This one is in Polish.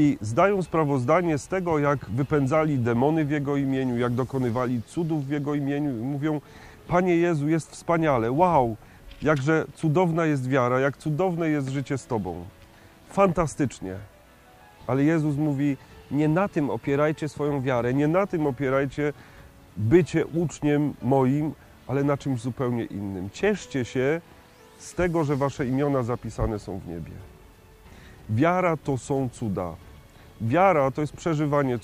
i zdają sprawozdanie z tego, jak wypędzali demony w Jego imieniu, jak dokonywali cudów w Jego imieniu i mówią, Panie Jezu, jest wspaniale, wow, jakże cudowna jest wiara, jak cudowne jest życie z Tobą. Fantastycznie. Ale Jezus mówi, nie na tym opierajcie swoją wiarę, nie na tym opierajcie bycie uczniem moim, ale na czymś zupełnie innym. Cieszcie się z tego, że wasze imiona zapisane są w niebie. Wiara to są cuda. Wiara to jest przeżywanie